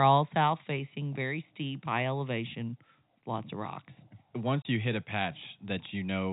all south facing, very steep, high elevation, lots of rocks. Once you hit a patch that you know